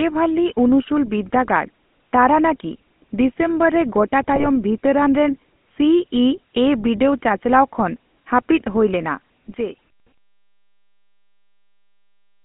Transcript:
ᱳᱭᱮᱹᱵᱷᱟᱨᱞᱤ ᱩᱱᱩᱥᱩᱞ ᱵᱤᱫᱽᱫᱟᱹᱜᱟᱲ, ᱛᱟᱨᱟᱱᱟᱠᱤ, ᱰᱤᱥᱮᱢᱵᱚᱨ ᱨᱮ ᱜᱚᱴᱟ ᱛᱟᱭᱚᱢ ᱵᱷᱤᱛᱟᱹᱨᱟᱱ ᱥᱤ ᱤ ᱮᱹ ᱵᱤᱰᱟᱹᱣ ᱪᱟᱼᱪᱟᱞᱟᱣ ᱠᱷᱚᱱ ᱦᱟᱹᱯᱤᱫ ᱦᱳᱭ ᱞᱮᱱᱟ ᱡᱮ, ᱩᱱᱠᱩ ᱟᱠᱚᱨᱮᱱ ᱯᱟᱹᱴᱷᱩᱣᱟᱹ ᱠᱚ ᱠᱳᱢᱲᱳ ᱦᱚᱪᱚᱭᱮᱫ